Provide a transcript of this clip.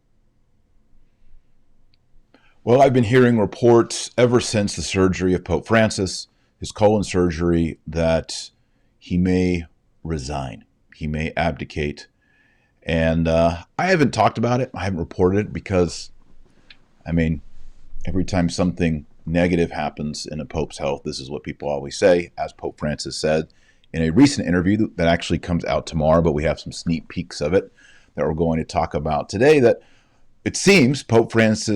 Well, I've been hearing reports ever since the surgery of Pope Francis, his colon surgery, that he may resign, he may abdicate. And uh, I haven't talked about it, I haven't reported it because, I mean, every time something negative happens in a pope's health, this is what people always say, as Pope Francis said in a recent interview that actually comes out tomorrow, but we have some sneak peeks of it that we're going to talk about today that it seems Pope Francis